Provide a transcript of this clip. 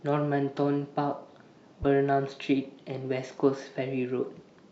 Normanton Park Bernam Street and West Coast Ferry Road